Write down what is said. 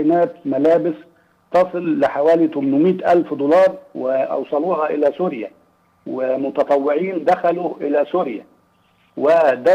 شاحنات ملابس تصل لحوالي 800 ألف دولار وأوصلوها إلى سوريا ومتطوعين دخلوا إلى سوريا وداخل